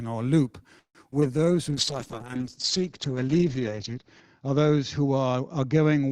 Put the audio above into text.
or loop with those who suffer and seek to alleviate it are those who are, are going